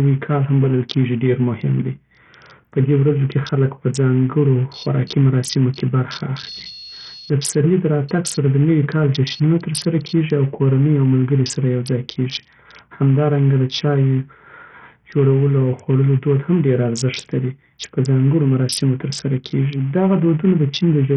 نوی کال هم بلل کېږي، ډېر مهم دی. په دې ورځو کې خلک په ځانګړو خوراکي مراسمو کې برخه اخلي. د پسرلی د راتګ سره د نوی کال جشنونه ترسره کېږي او کورنۍ او ملګري سره یو ځای کېږي. همدارنګه، د چای جوړولو او خوړلو دود هم ډېره ارزښت لري، چې په ځانګړو مراسمو کې ترسره کېږي. دغه دودونه د چین د